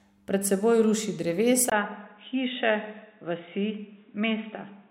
Pred seboj ruši drevesa, hiše, vasi, mesta.